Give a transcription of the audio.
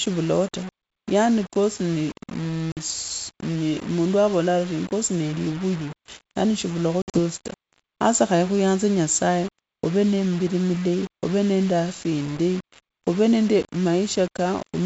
shivulao ta, yaani kasi ni eeh! Ni mundu avolaari kosi ni eiivuyu yaani shulukho shosi ta, sasa khaye khuyanze nyasaye, khuwe nende miviri milei, khuwe nende afya indai, khuwe nende maisha ka,